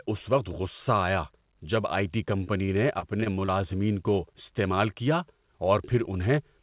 اس وقت غصہ آیا جب آئی ٹی کمپنی نے اپنے ملازمین کو استعمال کیا اور پھر انہیں